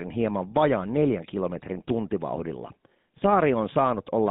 hieman vajaan 4 kilometrin tuntivauhdilla. Saari on saanut olla